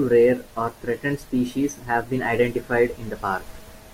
rare or threatened species have been identified in the park.